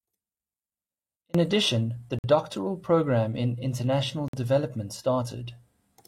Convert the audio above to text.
In addition, the Doctoral Program in International Development started.